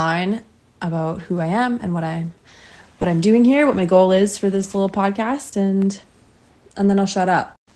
line about who I am and what I'm what I'm doing here, what my goal is for this little podcast, and and then I'll shut up.